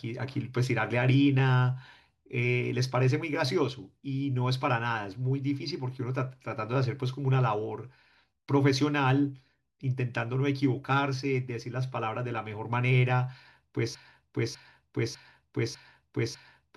aquí, aquí pues tirarle harina. eh, les parece muy gracioso y no es para nada, es muy difícil porque uno tra- tratando de hacer pues como una labor profesional, intentando no equivocarse, decir las palabras de la mejor manera, pues